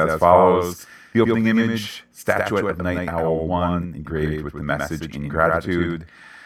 as follows The opening image, statuette of Night Owl 1, engraved with the message Ingratitude.